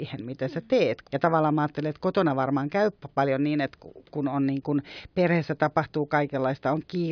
siihen, mitä sä mm. teet. Ja tavallaan mä ajattelen, että kotona varmaan käy paljon niin, että kun on niin kuin perheessä tapahtuu kaikenlaista, on kiire